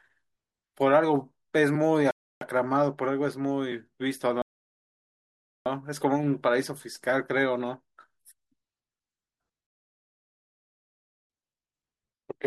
por algo es muy aclamado, por algo es muy visto, ¿no? Es como un paraíso fiscal, creo, ¿no? Porque